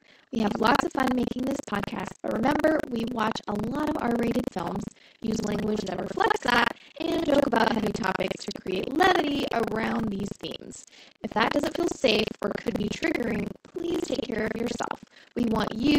We have lots of fun making this podcast, but remember, we watch a lot of R rated films, use language that reflects that, and joke about heavy topics to create levity around these themes. If that doesn't feel safe or could be triggering, please take care of yourself. We want you